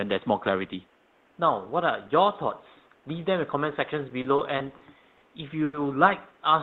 when there's more clarity. Now, what are your thoughts? Leave them in the comment sections below and if you like us to review